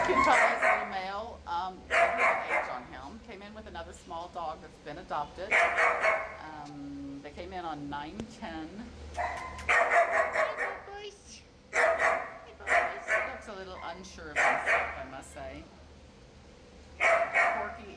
This kid told us an email um, age on him. Came in with another small dog that's been adopted. Um, they came in on 9-10. Hey, boys. Hey, boys. He looks a little unsure of himself, I must say. Porky